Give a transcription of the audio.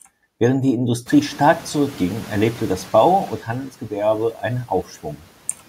Während die Industrie stark zurückging, erlebte das Bau- und Handelsgewerbe einen Aufschwung.